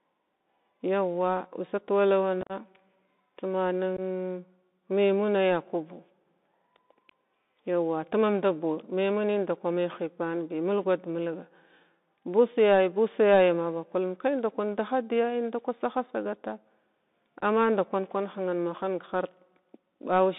yawa istawalawana tman memuna yakubu yawa tumanda bu memunindaku me hioinbiya mulgwad mulga busyay busyaya aman bakullum kaidaku ban dahadiya bindaku sahasagata amma ndakwan kwan hnanma hng har ba ushau